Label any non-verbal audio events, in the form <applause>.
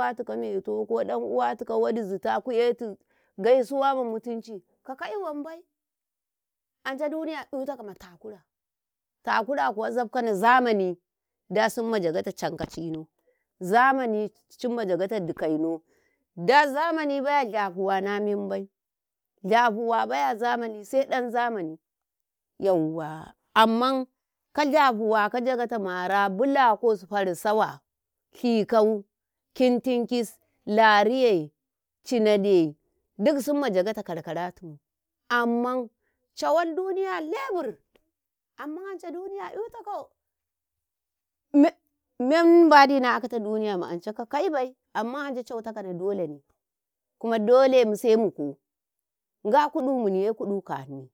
uwatika meto, ko ɗan uwatiko wadi zita ku etu gaisuwa ma mutunci ka ka'i wanbai anca duniya etaka ma takura, takura kuwa zabka na zamani, da simma jagata cankacina zamani sinma jagata kaino da zamani bayo zyahuwa na membai, zyahuwa baya zamani sai ɗan zamani yauwa amman ka zyahuwa ka jagata mara, balakus, farsawa, khikau, kintinkis lariye, cinade, duk simma jagata kar karatum amman cawan duniya lebir, amman anca duniya itakau <hesitation> me mbandi na akata duniya ma ancei ka kaibai amman ancei cautaka na dole ne kuma dole mu sai muku, Nga kuɗu miniye kuɗu kahni,